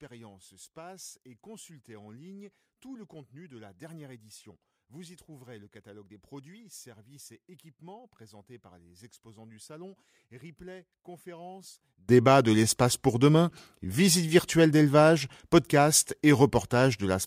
l'expérience space et consulter en ligne tout le contenu de la dernière édition. Vous y trouverez le catalogue des produits, services et équipements présentés par les exposants du salon, replays, conférences, débats de l'espace pour demain, visites virtuelles d'élevage, podcasts et reportages de la